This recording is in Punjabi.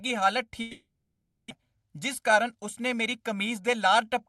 ਜੁਰਾਬਾਂ ਪੂਰੀ ਕਰ ਦਿੰਦੇ ਹਨ ਅਤੇ ਫਿਰ ਵੀ ਉਨ੍ਹਾਂ ਨੂੰ ਧੋਤੇ ਬਿਨਾਂ ਅਗਲੇ ਮੈਚ ਲਈ ਦੁਬਾਰਾ